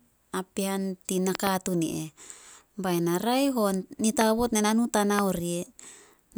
napean tin nakatuun i eh." Bai na, "Raeh on, nit aobot nenanu ta nao ria.